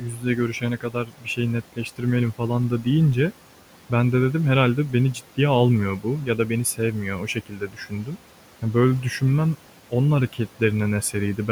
yüz yüze görüşene kadar bir şey netleştirmeyelim falan da deyince ben de dedim herhalde beni ciddiye almıyor bu ya da beni sevmiyor o şekilde düşündüm. Yani böyle düşünmem onun hareketlerinin eseriydi.